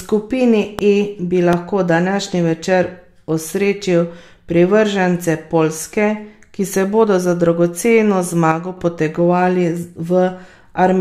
skupini E bi lahko današnji večer osrečil privržence Poljske, ki se bodo za dragoceno zmago potegovali v